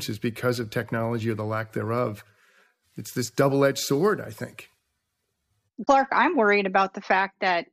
because of technology or the lack thereof. It's this double edged sword, I think. Clark, I'm worried about the fact that